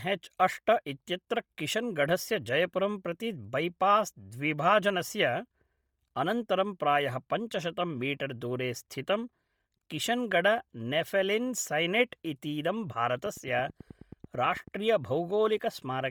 H अष्ट इत्यत्र किशन्गढस्य जयपुरं प्रति बैपास् द्विभाजनस्य अनन्तरं प्रायः पञ्चशतं मीटर्दूरे स्थितं किशन्गढनेफेलिन्सैनैट् इतीदं भारतस्य राष्ट्रियभौगोलिकस्मारकेषु